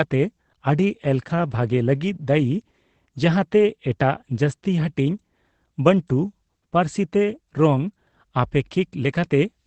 ᱞᱮᱠᱟᱛᱮ ᱟᱹᱰᱤ ᱮᱞᱠᱷᱟ ᱵᱷᱟᱜᱮ ᱞᱟᱹᱜᱤᱫ ᱫᱟᱭᱤ, ᱡᱟᱸᱦᱟᱛᱮ ᱮᱴᱟᱜ ᱡᱟᱹᱥᱛᱤ ᱦᱟᱹᱴᱤᱧ ᱵᱟᱱᱴᱩ ᱯᱟᱹᱨᱥᱤᱛᱮ ᱨᱚᱝ ᱟᱯᱮᱠᱽᱠᱷᱤᱠ ᱞᱮᱠᱟᱛᱮ